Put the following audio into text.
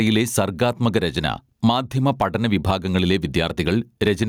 സർഗാത്മക രചന മാധ്യമപഠന വിഭാഗങ്ങളിലെ വിദ്യാർഥികൾ